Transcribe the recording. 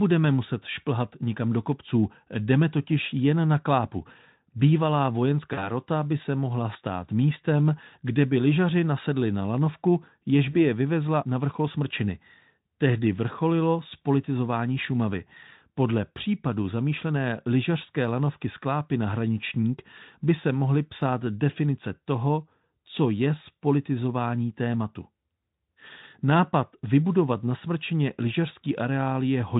Nebudeme muset šplhat nikam do kopců, jdeme totiž jen na klápu. Bývalá vojenská rota by se mohla stát místem, kde by lyžaři nasedli na lanovku, jež by je vyvezla na vrchol smrčiny. Tehdy vrcholilo spolitizování Šumavy. Podle případu zamýšlené lyžařské lanovky z klápy na hraničník by se mohly psát definice toho, co je spolitizování tématu. Nápad vybudovat na svrčině lyžařský areál je